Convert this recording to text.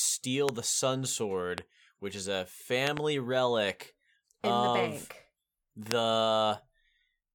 steal the Sun Sword, which is a family relic in the bank. The